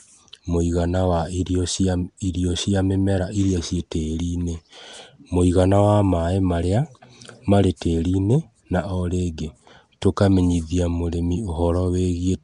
mũigana wa irio cia mĩmera iria ciĩtĩrinĩ, mũigana wa maaĩ marĩa marĩ tĩri-inĩ na orĩngĩ tũkamenyithia mũrĩmi ũhoro wĩgiĩ